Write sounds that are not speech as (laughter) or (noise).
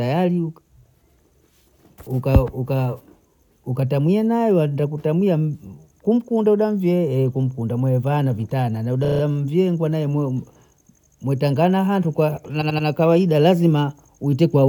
tayariku, (hesitation) ukatamina wenda kutamia (hesitation) kumkunda damvie, (hesitation) kumkunda mwevana vitana na eba mvyengwa naye (hesitation) mwetangana hantu kwa na kawaida lazima uite kwa